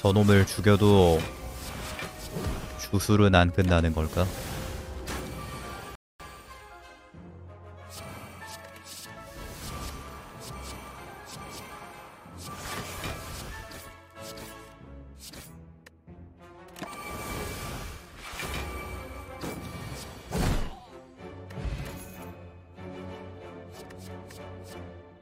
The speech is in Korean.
저놈을 죽여도 주술은 안 끝나는 걸까?